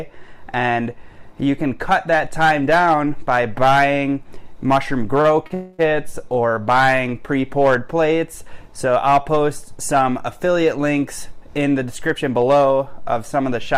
And you can cut that time down by buying mushroom grow kits or buying pre-poured plates. So I'll post some affiliate links in the description below of some of the